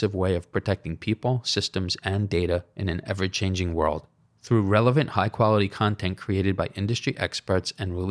way of protecting people, systems, and data in an ever changing world. Through relevant, high quality content created by industry experts and